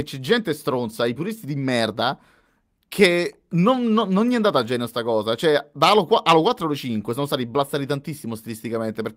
c'è gente stronza, i puristi di merda che non, non, non, gli è andata a genio sta cosa. Cioè, da Halo, 4, Halo 4 allo 5 sono stati blastati tantissimo stilisticamente